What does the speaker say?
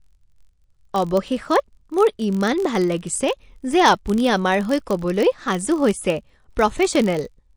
অৱশেষত! মোৰ ইমান ভাল লাগিছে যে আপুনি আমাৰ হৈ ক'বলৈ সাজু হৈছে প্ৰফেশ্যনেল ।